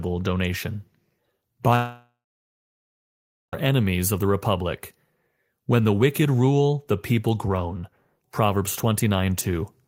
donation. Biden enemies of the republic. When the wicked rule, the people groan. Proverbs 29:2.